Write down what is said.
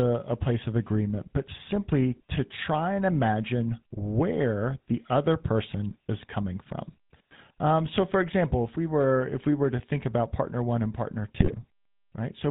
to a place of agreement, but simply to try and imagine where the other person is coming from. Um, so, for example, if we were if we were to think about partner one and partner two, right? So